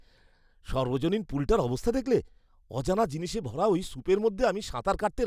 সর্বজনীন পুলটার অবস্থা দেখলে? অজানা জিনিসে ভরা ওই সুপের মধ্যে আমি সাঁতার কাটতে